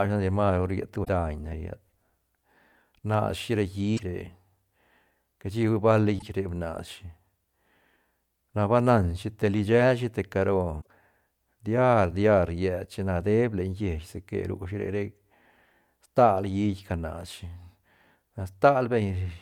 nac ni masru riet ruñ daiñ ne llet nashi ra hiit re cashi hui bali re bnas shi na ba nanshi teli ishelshi te caro diar- diar llet shi na deeb len lleich que ru shi re rec stal hiit canas shi na stal beñ